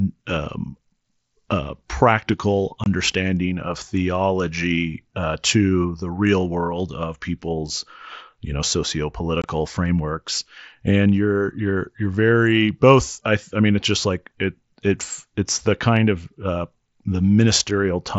um, uh, practical understanding of theology uh, to the real world of people's you know socio-political frameworks and you're you're you're very both i i mean it's just like it it it's the kind of uh, the ministerial